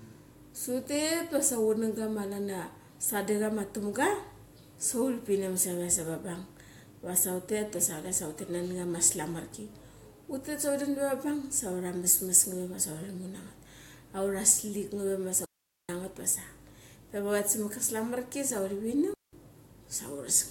Sa utet vasa chunanga ma klan ia ma sadecha ma atamga sa uri pinam sare savat. Vasa utet, vas kule sa utet nani kama slamarki utet sa udan ve va bang sa aura mesmes nga ve masa urumu na ngat. Aura slik nga ve ma sa na ngat, pema uret samat ka slamar sa uri vunem sa uras